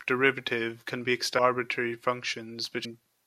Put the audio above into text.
derivative can be extended arbitrary functions between